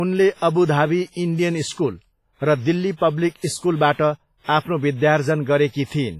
उनले Abu Dhabi Indian school र Delhi public स्कुलबाट आफ्नो विद्यार्जन गरेकी थिइन्।